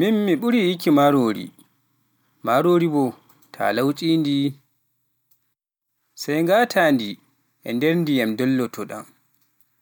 Miin mi ɓurii yikki maaroori, maaroori boo to lawƴiindi sey ngaataa-ndi, e nder ndiyam dollotooɗam